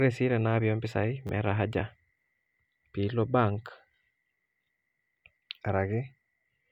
ore si tena apii ompisai meeta haja pilo bank